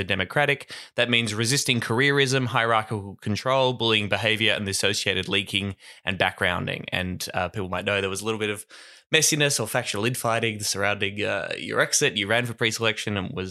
and democratic. That means resisting careerism, hierarchical control, bullying behaviour, and the associated leaking and backgrounding. And uh, people might know there was a little bit of messiness or factional infighting surrounding uh, your exit. You ran for pre-selection and was